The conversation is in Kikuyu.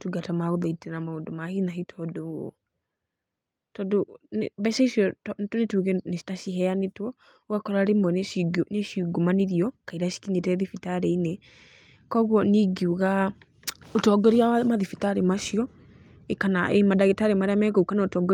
motungata ma gũthaitĩra maũndũ ma hi na hi, tondũ tondũ mbeca icio nĩ tuge nĩ ta ciheanĩtwo ũgakora rĩmwe nĩ ciungumanirio kaira cikinyĩte thibitarĩ-inĩ, koguo niĩ ingiuga ũtongoria wa mathibitarĩ macio kana mandagĩtarĩ marĩa me kou kana ũtongoria